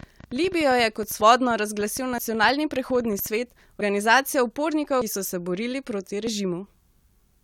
Libijo je kot svobodno razglasil Nacionalni prehodni svet, organizacija upornikov, ki so se borili proti režimu.